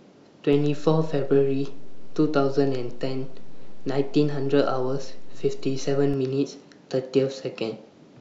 twenty four February two thousand and ten nineteen hundred hours fifty seven minutes thirty Seconds